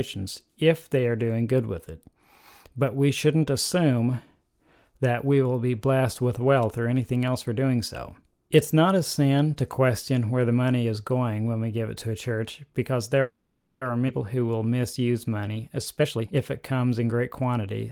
if they are doing good with it. But we shouldn't assume that we will be blessed with wealth or anything else for doing so. It's not a sin to question where the money is going when we give it to a church because there are many people who will misuse money, especially if it comes in great quantity